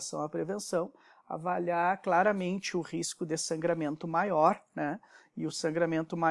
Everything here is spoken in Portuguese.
à prevenção, avaliar claramente o risco de sangramento maior, né? E o sangramento